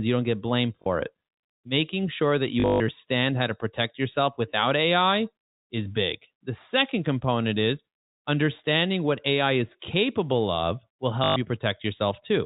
you don't get blamed for it. Making sure that you understand how to protect yourself without AI is big. The second component is understanding what AI is capable of will help you protect yourself too.